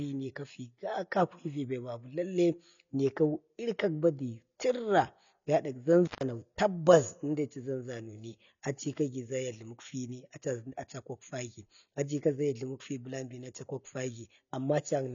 nikafi gakaku bebabu lallai nikau iri kak badi chirra gadak ʒanʒano tabbas indai achi ʒanʒanoni achi kagiʒa ya jləmək fi achi jləmi, achi a kwafagi. achi ika ʒa ya jləmək be belanbi na achi a kwafkagi amma a channagi